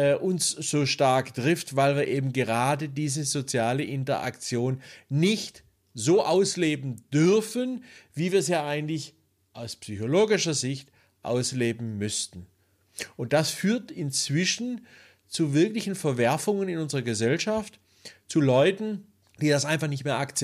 äh, uns so stark trifft, weil wir eben gerade diese soziale Interaktion nicht so ausleben dürfen, wie wir es ja eigentlich aus psychologischer Sicht ausleben müssten. Und das führt inzwischen zu wirklichen Verwerfungen in unserer Gesellschaft, zu Leuten, die das einfach nicht mehr